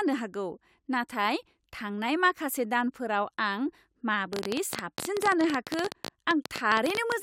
जानो हागौ, नाथाय थांनाय माखासे दानफोराव आं माबोरै साबसिन जानो हाखो, आं थारैनो मोजां